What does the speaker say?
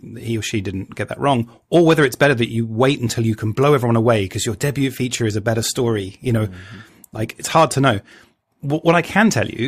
he or she didn't get that wrong. Or whether it's better that you wait until you can blow everyone away because your debut feature is a better story. You know, mm-hmm. like it's hard to know. what I can tell you